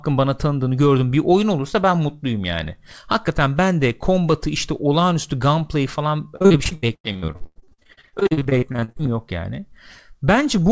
hakkın bana tanındığını gördüm bir oyun olursa ben mutluyum yani. Hakikaten ben de kombatı işte olağanüstü gunplay falan öyle bir şey beklemiyorum. Öyle bir beklentim yok yani. Bence